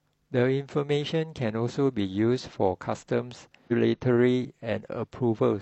their information can also be used for customs regulatory and approvals